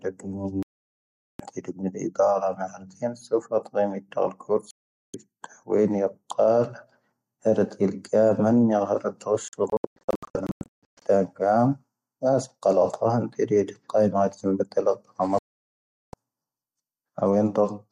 ⵍⵙⵢ ⵎⵜⵍⵇ ⵡⵢⵏ ⵢⴱⵇⴰ. ⵀⵔⵜⵢ ⴰⵍⵊⴰⵎⵏ ⵢⵔⵀⵔ ⵜⵔⵛⵔⵡ ⴼⵢ ⴰⵍⵅⴷⵎⵜ ⵜⴰⵇⵔⴰⵎ. ⵡⵟⵔⴰⵎⵜ ⵍⵙⵢ ⵎⵜⵍⵇ